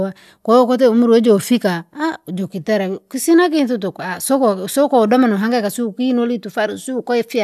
kwahiyo kuti umri ujofika jukitera wi kusina kintu tuku soko soko udoma nuhangaika su kuinuli tufari sukuafia